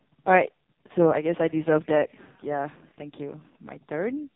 alright so I guess I deserve that ya thank you my turn